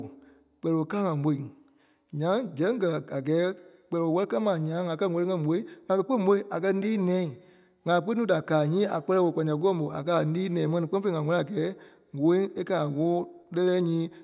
woo. Kpɛlɛɛ woo káa ŋa mò. Nyaŋ zɛŋ kɛ̀ a- a kɛ́ɛ Kpɛlɛɛ woo wɛli káa ma nyaŋ ŋa kɛ̀ wɛli ŋa bó ŋa kɛ̀ kpîŋ môi a kɛ̀ lii-nɛ̃ɛ. ŋa kpinii da káa nyii a Kpɛlɛɛ woo kwa yaa kùkɛ mò a kɛ̀ a lii-nɛ̃ɛ ma mɛni kpɛ́ni fêi ŋa wɛ̀li a kɛ́ɛ woôi a kɛ̀ a wòo lɛ̂lɛɛ nyii